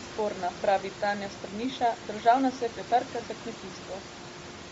nesporna, pravi Tanja Strniša, državna sekretarka za kmetijstvo.